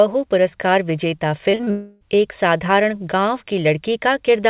बहु पुरस्कार विजेता फिल्म एक साधारण गांव की लड़की का किरदार